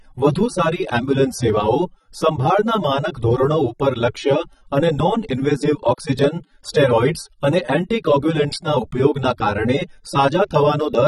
વધુ સારી એમ્બ્યુલન્સ સેવાઓ, સંભાળના માનક ધોરણો ઉપર લક્ષ્ય અને નોન ઇન્વેઝિવ ઓક્સિજન, સ્ટેરોઇ્ડસ અને એન્ટિ કોગ્યુલેન્ટ્સના ઉપયોગના કારણે સાજા થવાનો